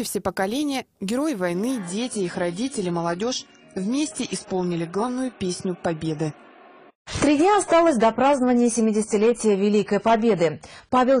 все поколения, герои войны, дети, их родители, молодежь вместе исполнили главную песню «Победы». Три дня осталось до празднования 70-летия Великой Победы. Павел